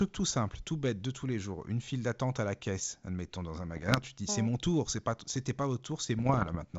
truc tout simple, tout bête de tous les jours, une file d'attente à la caisse, admettons dans un magasin. Tu te dis, c'est mm. mon tour, c'était pas votre tour, c'est moi là maintenant.